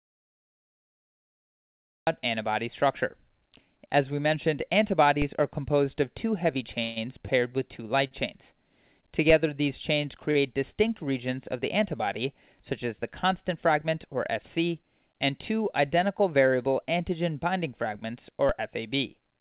about antibody structure. As we mentioned, antibodies are composed of two heavy chains paired with two light chains. Together, these chains create distinct regions of the antibody, such as the constant fragment, or FC, and two identical variable antigen binding fragments, or FAB.